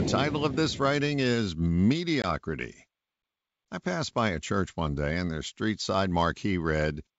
title of this writing is Mediocrity. I passed by a church one day and their street side marquee read,